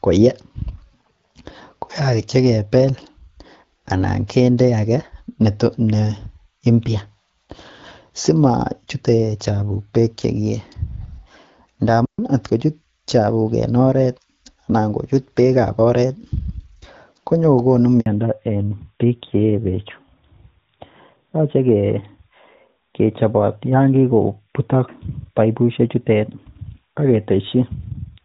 koyoche kebel anan kinde age ne imbia simochute chabuk beek chegie ndamuun atkochut chabuk en oret anan kochut beekab oret konyogo konu miando en bik chee bechu yoche kechobot Yoon kikobutok aketesyi boibusiek